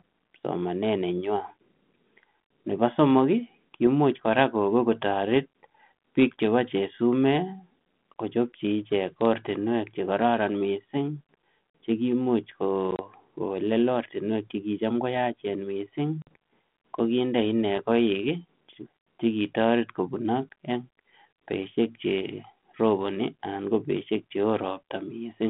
somanet nenywaa. Nebo somok, kimuch kora koko kotoret biik chebo Chesumei, kochopchi ichek ortinwek che karaarn missing, che kimuch ko um kowelel otrinwek che kicham koyachen missing. Ko kinde inee koik che kitoret kobunot eng beshek che roboni, anan ko beshek che oo ropta missing.